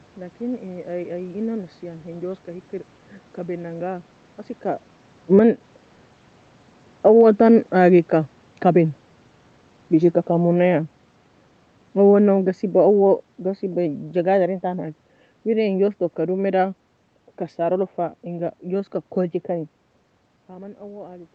لكن ay ay inna nass yani, in jozka hikir kabinanga, asika man awotann aagika kabinn, gishirka kabmuna yan, awolog gasibea awo gasibea jagadaraintan agi, wida in joztoka dumeda kasaralog fa inga jozka korjikani, fa man awo agika